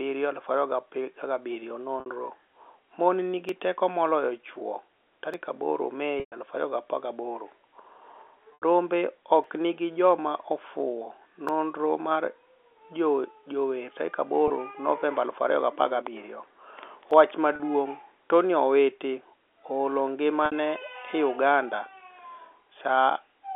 abiryo 2017 noniro: Moni niigi teko moloyo chwo8 Mei 2018 Rombe ok gini joma ofuwo, noniro mar jower8 novemba 2017 Wach maduonig' Toniy Owiti 'oHolo nigimani e' UganidaSa